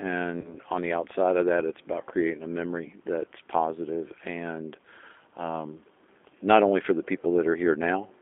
and on the outside of that, it's about creating a memory that's positive and um, not only for the people that are here now,